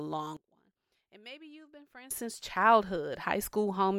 long one. And maybe you've been friends since childhood, high school